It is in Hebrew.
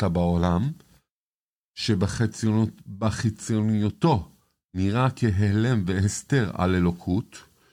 בעולם, שבחיצוניותו נראה כהלם והסתר על אלוקות,